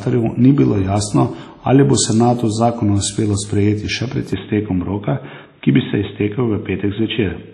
ni bilo jasno, ali bo senatu zakon uspelo sprejeti še pred iztekom roka, ki bi se iztekel v petek zvečer.